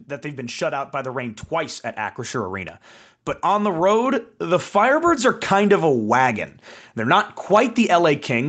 that they've been shut out by the Reign twice at Acrisure Arena. But on the road, the Firebirds are kind of a wagon. They're not quite the LA Kings,